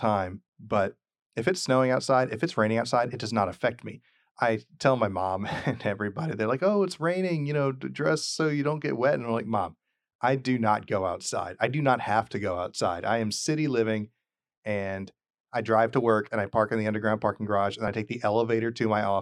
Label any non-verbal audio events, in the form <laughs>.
time, but if it's snowing outside, if it's raining outside, it does not affect me. I tell my mom <laughs> and everybody, they're like, oh, it's raining, you know, dress so you don't get wet. And I'm like, mom, I do not go outside. I do not have to go outside. I am city living and I drive to work and I park in the underground parking garage and I take the elevator to my